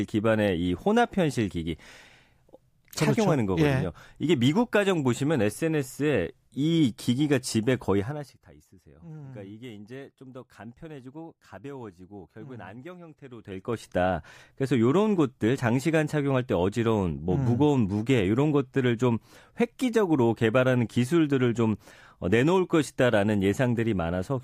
기반의 이 혼합현실 기기 그렇죠. 착용하는 그렇죠. 거거든요. 예. 이게 미국 가정 보시면 SNS에 이 기기가 집에 거의 하나씩 다 있으세요. 음. 그러니까 이게 이제 좀 더 간편해지고 가벼워지고 결국엔 음. 안경 형태로 될 것이다. 그래서 요런 것들 장시간 착용할 때 어지러운 뭐 음. 무거운 무게 요런 것들을 좀 획기적으로 개발하는 기술들을 좀 어, 내놓을 것이다라는 예상들이 많아서